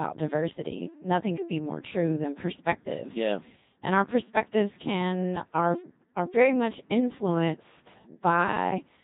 about diversity, nothing could be more true than perspectives. Yeah. And our perspectives can are are very much influenced by –